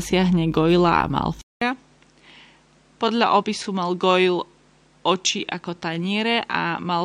zasiahne Goyla a Malfoja. Podľa opisu mal Goyle oči ako taniere a